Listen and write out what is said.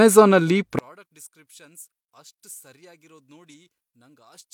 ಅಮೆಜಾ಼ನಲ್ಲಿ product descriptions ಅಷ್ಟ್ ಸರ್ಯಾಗಿರೋದ್ ನೋಡಿ ನಂಗ್